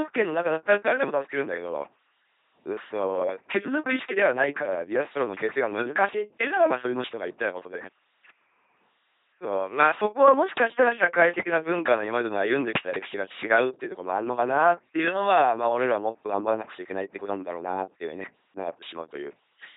族圏の中だったら誰でも助けるんだけどそう血族意識ではないからディアスプロの形成が難しいっていうのが、まあ、それの人が言ってたことで。そうまあそこはもしかしたら社会的な文化の今までの歩んできた歴史が違うっていうとこもあるのかなっていうのは、まあ、俺らもっと頑張らなくちゃいけないっていうことなんだろうなっていうねつながってしまうという。